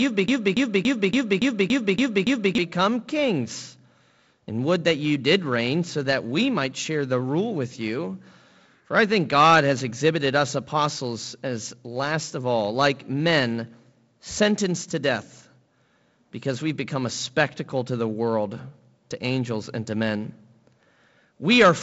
you've become kings. And would that you did reign so that we might share the rule with you. For I think God has exhibited us apostles as last of all, like men sentenced to death, because we've become a spectacle to the world, to angels, and to men. We are